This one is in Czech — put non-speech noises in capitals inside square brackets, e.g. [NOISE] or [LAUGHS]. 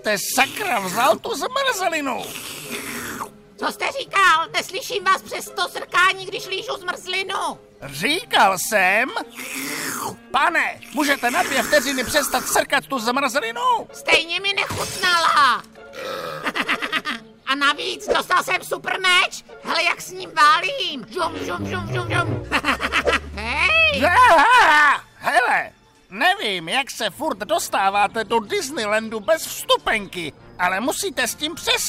jste sakra vzal tu zmrzlinu? Co jste říkal? Neslyším vás přes to srkání, když lížu zmrzlinu. Říkal jsem? Pane, můžete na dvě vteřiny přestat srkat tu zmrzlinu? Stejně mi nechutnala. [LAUGHS] A navíc dostal jsem super meč. Hele, jak s ním válím. Žum, žum, žum, žum, žum. [LAUGHS] Hej! Hele, Nevím, jak se furt dostáváte do Disneylandu bez vstupenky, ale musíte s tím přestat.